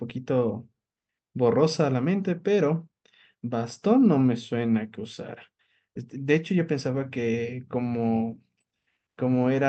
poquito borrosa la mente, pero bastón no me suena que usara. Este, De hecho, yo pensaba que como, como